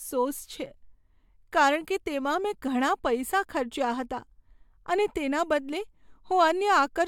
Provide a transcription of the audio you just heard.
અફસોસ છે, કારણ કે તેમાં મેં ઘણા પૈસા ખર્ચ્યા હતા, અને તેના બદલે હું અન્ય